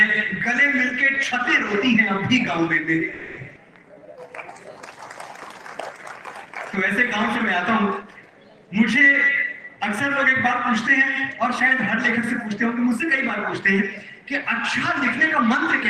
गले मिलके छतें रोती हैं अब भी गांव में मेरे तो वैसे गांव से मैं आता हूं मुझे अक्सर लोग एक बार पूछते हैं और शायद हर लेखक से पूछते होंगे मुझसे कई बार पूछते हैं कि अच्छा लिखने का मंत्र